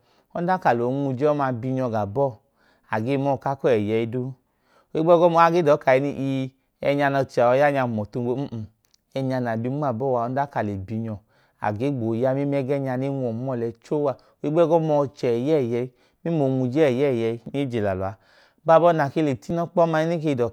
ọdanka a lẹ oonwu je ọma bi le ta abọọ, a gee ma ka ẹkuwọ wẹ ẹyẹẹyi. Ohigbu ẹgọma a ge dọọ kahinii, ii ẹẹ nẹ ọchẹ a yọi ya nya hum ọtu gbẹ, um um, ẹẹ nẹ a bi nma abọọ a, a le bi nyọ, a ge gbọọ ya ẹgẹẹ ne nwu uwọ nma ọlẹ choo a. ohigbu ẹgọma, ọchẹ ẹyẹẹyi ẹyẹẹyi mẹmla oonwuje ẹyẹẹyi ne je lẹ alọ a. Abaa baa nẹ a i ta inọkpa ọma nẹ ke duwọ